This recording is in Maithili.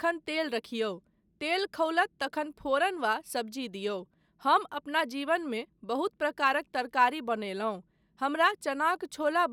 तखन तेल राखियौ, तेल खौलत तखन फोरन वा सब्जी दिऔ, हम अपना जीवनमे बहुत प्रकारक तरकारी बनयलहुँ, हमरा चनाक छोला